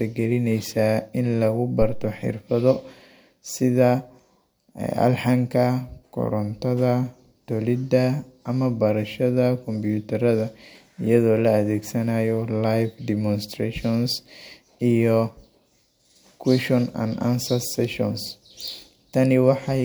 galineysa in lagubarto xirfadho sidha alxanka korontadha dalida ama barashada computaradha ayidho lo adegsanaya light demonstrations iyo question and answers sessions tana waxay